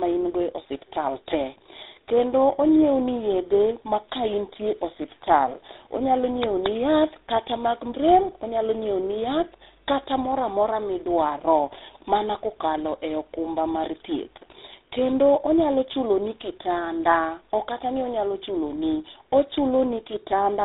maingo e osiptal te. Kendo onyiewoni yedhe ma ka intie osiptal, onyalo nyiewoni yath kata mag rem onyalo nyiewoni yath kata moro amora midwaro mana kokalo e okumba mar thieth. Kendo onyalo chuloni kitanda ok kata ni onyalo chuloni. Ochuloni kitanda